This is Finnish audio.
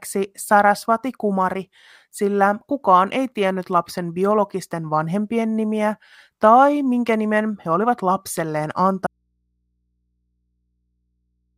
nimeksi Sarasvati Kumari, sillä kukaan ei tiennyt lapsen biologisten vanhempien nimiä tai minkä nimen he olivat lapselleen antaneet,